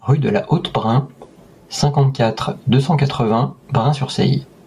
Rue de la Haute-Brin, cinquante-quatre, deux cent quatre-vingts Brin-sur-Seille